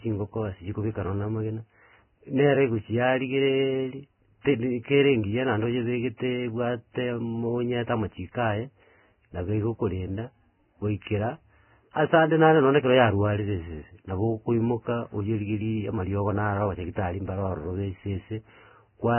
echingoko ase chikobeka nonye na amagena, nero egochi yarigereeeeeri, teri kere engiya naende oyebegeteee ebwate mooonyeete amachiko aye, nabo egokorenda, goikera ase ande naro nonye na ekero yarwarire esese, nabo okoimoka oyerigeri amariogo naro abanyagitari mbaro ororo ba echi esese,